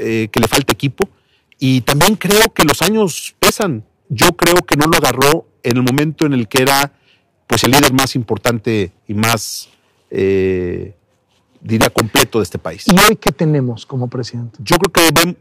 eh, que le falta equipo. Y también creo que los años pesan yo creo que no lo agarró en el momento en el que era pues el líder más importante y más, eh, diría, completo de este país. ¿Y hoy qué tenemos como presidente? Yo creo que